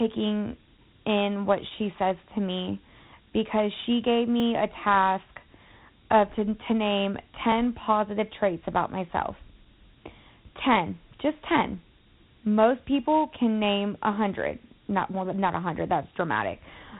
taking in what she says to me because she gave me a task of to, to name 10 positive traits about myself. 10, just 10. Most people can name 100. Not well, not 100. That's dramatic.